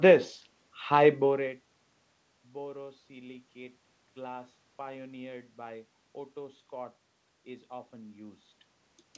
this, high-borate borosilicate glass pioneered by Otto Schott is often used.